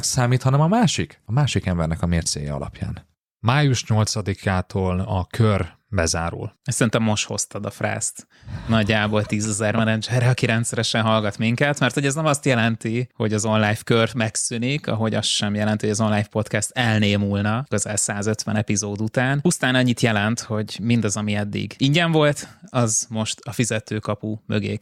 számít, hanem a másik, a másik embernek a mércéje alapján május 8-ától a kör bezárul. Ezt szerintem most hoztad a frászt. Nagyjából tízezer menedzserre, aki rendszeresen hallgat minket, mert hogy ez nem azt jelenti, hogy az online kör megszűnik, ahogy az sem jelenti, hogy az online podcast elnémulna közel 150 epizód után. Pusztán annyit jelent, hogy mindaz, ami eddig ingyen volt, az most a fizetőkapu mögé